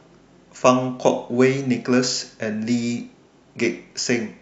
Fang Kuo Wei Nicholas and Lee Gek Seng